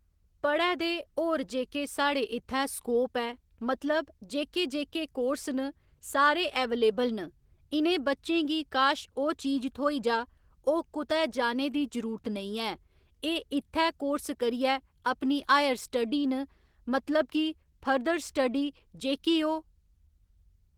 पढ़ै दे होर जेह्‌के साढ़े इत्थै स्कोप ऐ मतलब जेह्‌के जेह्‌के कोर्स न सारे ऐवेलेबल न इ'नें बच्चें गी काश ओह् चीज थ्होई जा ओह् कुतै जाने दी जरूरत नेईं ऐ एह् इत्थै कोर्स करियै अपनी हायर स्टडी न मतलब कि फर्दर स्टडी जेह्‌की ओह्